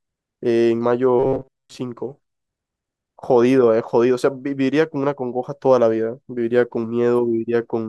eh, en mayo cinco Jodido, eh, jodido. O sea, vi- viviría con una congoja toda la vida. Viviría con miedo, viviría con